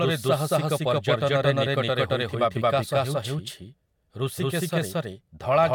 ଦୁଃସାହସିକ ପର୍ଯ୍ୟଟନରେ ନିକଟରେ ହୋଇଥିବା ବିକାଶ ହେଉଛି ଋଷିକେଶରେ